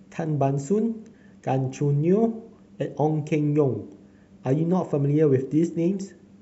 Tan Ban Soon Gan Choo Neo and Ong Keng Yong are you not familiar with these names